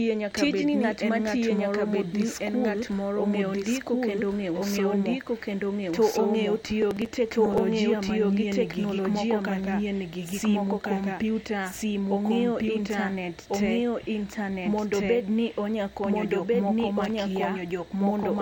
Tijni ng'at matiye nyaka bed ni en ng'at moro modhi skul ong'eyo ndiko kendo ong'eyo somo to ong'eyo tiyo gi teknolojia manyien gi gik moko kaka simu, komputa ong'eyo intanet tee mondo obed ni onya konyo jok moko makia mondo